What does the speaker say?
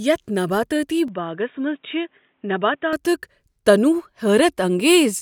یتھ نباتاتی باغس منٛز چھ نباتاتک تنوع حیرت انگیز۔